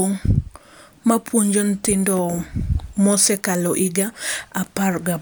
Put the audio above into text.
ma puonjo nyithindo mosekalo higa apar